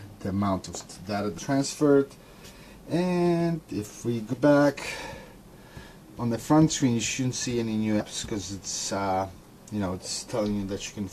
the amount of data that transferred, and if we go back on the front screen you shouldn't see any new apps because it's uh, you know it's telling you that you can